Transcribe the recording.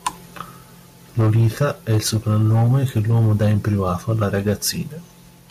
Lolita è il soprannome che l'uomo dà in privato alla ragazzina.